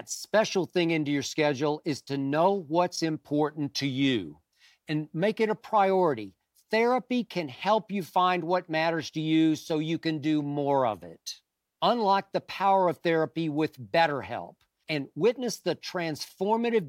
special thing into your schedule is to know what's important to you and make it a priority. Therapy can help you find what matters to you so you can do more of it. Unlock the power of therapy with BetterHelp and witness the transformative